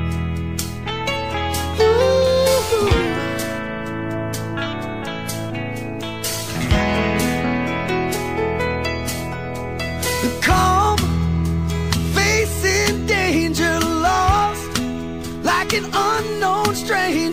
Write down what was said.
calm, facing danger, lost like an unknown stranger,